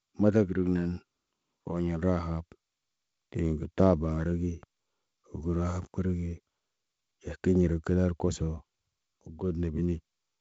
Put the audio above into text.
Matak runen, oɲõ raha. Dee gə tabaru ge. Gurahaab kuru ge. Ekimira kərəar koso. God nebeni.